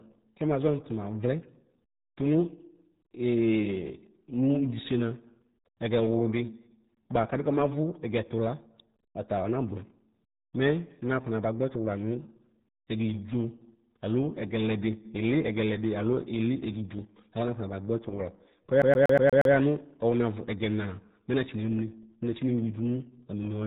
kɛmaʒɔ nutamavlɛ tunu eee muu idisenǝ ǝgɛwludi kpa kadi kɔmavi ɛgɛto la, ɔtaa ɔnabuɛ. Mɛ naafɔ nabagbɛtuwla egidzo alo ɛgɛlɛdi ili ɛgɛlɛdi alo ili ɛgidzo laku nafɔnabagbɛtuwla, kɔyaɣa nu ɔɣunavu ɛgɛnaa mɛ natsinemli mɛnatsi ne yuidu nu, anume